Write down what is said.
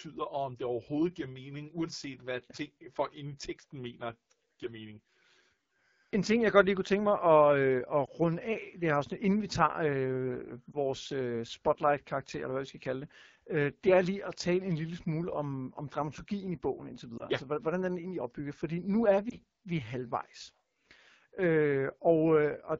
betyder, og om det overhovedet giver mening, uanset hvad ting, folk inden i teksten mener giver mening. En ting, jeg godt lige kunne tænke mig at, øh, at runde af det er også inden vi tager øh, vores øh, spotlight-karakter, eller hvad vi skal kalde det, øh, det er lige at tale en lille smule om, om dramaturgien i bogen indtil videre. Ja. Altså, hvordan er den egentlig opbygget? Fordi nu er vi, vi er halvvejs. Øh, og øh, og